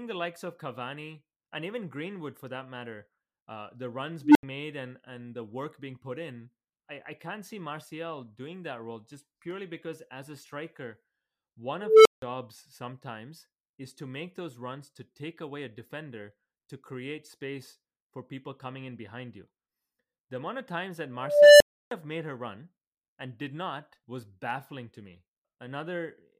the likes of Cavani and even Greenwood for that matter, uh, the runs made and, and the work being put in, I, I can't see Martial doing that role just purely because as a striker, one jobs sometimes is to make those runs to take away a defender to create space for people coming in behind you. The amount of times that have made her run and did not was baffling to me. Another